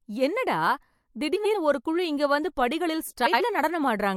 என்னடா... திடீர்னு ஒரு குழு இங்க வந்து, படிகளில் ஸ்டைலா நடனம்